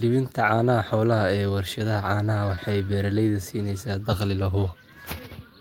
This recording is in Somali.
Iibinta caanaha xoolaha ee warshadaha caanaha waxay beeralayda siinaysaa dakhli la hubo.